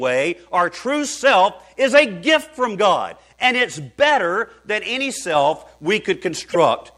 way, our true self is a gift from God, and it's better than any self we could construct